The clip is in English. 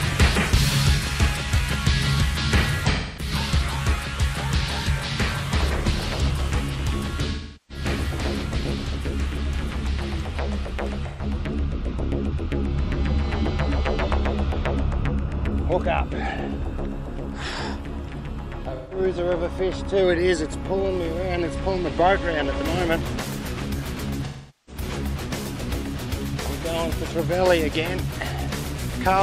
cruiser of a fish too. It is, it's pulling me around, it's pulling the boat around at the moment. We're going for Trevally again.